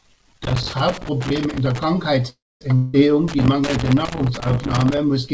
Das Hauptproblem in der Krankheitsentstehung, die mangelnde Nahrungsaufnahme, muss